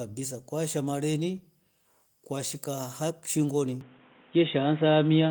kabisa ukasja mareni kwashika ha koshingoni yesha amia